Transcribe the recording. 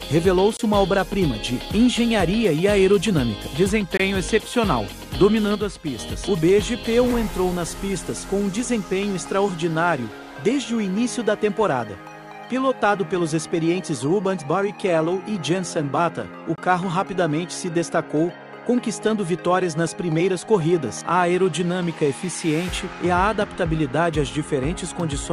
revelou-se uma obra-prima de engenharia e aerodinâmica. Desempenho excepcional, dominando as pistas. O BGP1 entrou nas pistas com um desempenho extraordinário desde o início da temporada. Pilotado pelos experientes Rubens Barrichello e Jensen Bata, o carro rapidamente se destacou, conquistando vitórias nas primeiras corridas. A aerodinâmica eficiente e a adaptabilidade às diferentes condições